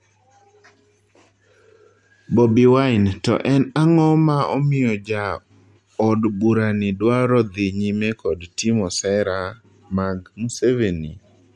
Boby wine:To en ang'o ma omiyo ja odburani dwaro dhii nyime kod timo sera mag Museveni?